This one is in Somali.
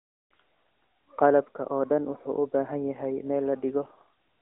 Qalabka oo dhan wuxuu u baahan yahay meel la dhigo.